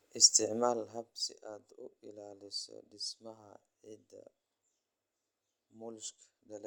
Isticmaal habab si aad u ilaaliso dhismaha ciidda (mulch,